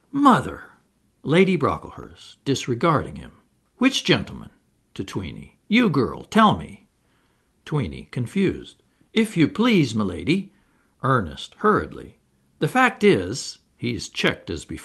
Mother! Lady Brocklehurst, disregarding him. Which gentleman? To Tweeny. You girl, tell me. Tweeny, confused. If you please, my lady. Ernest, hurriedly. The fact is, he is checked as